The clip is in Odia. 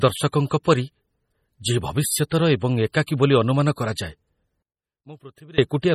ଦର୍ଶକଙ୍କ ପରି, ଯିଏ ଭବିଷ୍ୟତର ଏବଂ ଏକାକୀ ବୋଲି ଅନୁମାନ କରାଯାଏ, ମୁଁ ପୃଥିବୀରେ ଏକୁଟିଆ